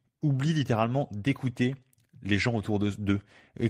oublient littéralement d'écouter les gens autour d'eux,